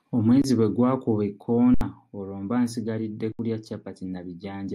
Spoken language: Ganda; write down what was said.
Omwezi bwe gwakuba ekoona olwo mba nsigalidde kulya capati na bijanjaalo.